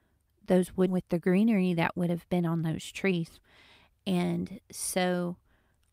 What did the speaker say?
those wood with the greenery that would have been on those trees. And so